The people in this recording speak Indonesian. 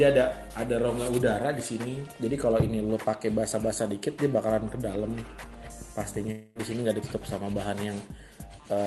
dia ada ada rongga udara di sini jadi kalau ini lo pakai basa-basa dikit dia bakalan ke dalam pastinya di sini nggak ditutup sama bahan yang